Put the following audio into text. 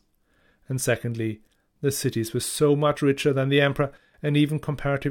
And secondly, the cities were so much richer than the emperor, and even comparatively